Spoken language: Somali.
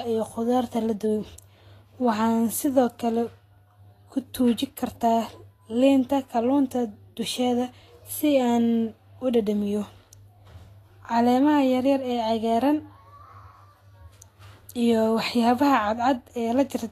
iyo qudharta laduwe. Waxa sidhokale kutujin kartaa linta kalunta dusheeda si aan u dadamiyo. Caleemaha yaryar ee cagaran iyo waxyabah cadcad ee lajar